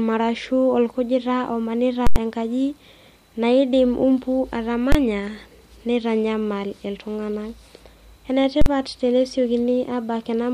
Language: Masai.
ashu orkujita omanita enkaji naidim umbu atamanya nitanyamal ltunganak, enetipat teneseiekini abak